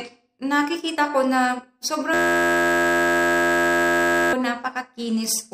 nakikita ko na sobrang napakakinis